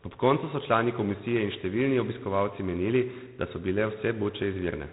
Ob koncu so člani komisije in številni obiskovalci menili, da so bile vse buče izvirne.